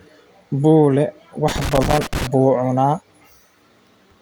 Bule wax badan buu cunaa